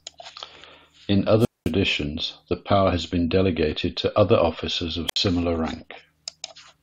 In other traditions, the power has been delegated to other officers of similar rank.